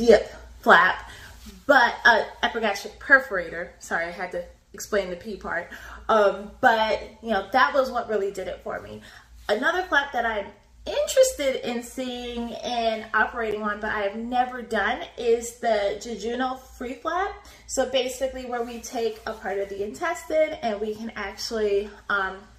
DIEP flap, but uh, epigastric perforator. Sorry, I had to explain the P part. Um, but you know that was what really did it for me. Another flap that I'm interested in seeing and operating on, but I have never done, is the jejunal free flap. So basically, where we take a part of the intestine and we can actually um,